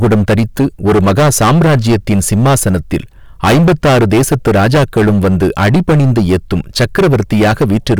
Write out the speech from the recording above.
தரித்து ஒரு மகா சாம்ராஜ்யத்தின் சிம்மாசனத்தில் ஐம்பத்தாறு தேசத்து ராஜாக்களும் வந்து அடிபணிந்து ஏத்தும் சக்கரவர்த்தியாக